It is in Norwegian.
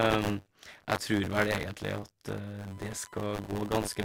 Jeg trur vel egentlig at det skal gå ganske